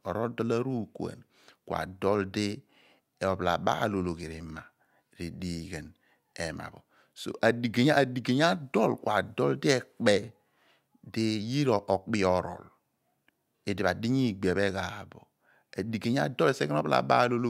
r'adol aruukuan r'ima redighan ehma pho so adigey adol ku adol di yira okpoe orol idiphe adinya igbia pho eyhaaph booni mo adigey adol resighe ghan ni